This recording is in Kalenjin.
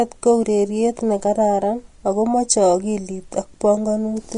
o urerie ne kararan ako mochei akilit ak bomkonutik.